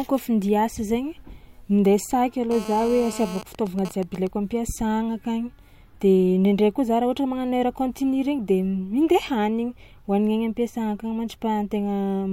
kaofa andia hiasa zaigny, minday saky alôha za hoe asiàvako fitaovagna jiaby ilaiko am-piasagna akagny de ndraindray koa za raha ohatra magnano heure continue regny de minday hanigny, hohanigny agny am-piasà akagny mandripahan-tegna